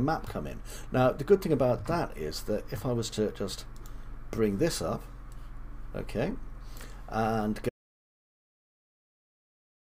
map come in. Now, the good thing about that is that if I was to just bring this up, okay, and go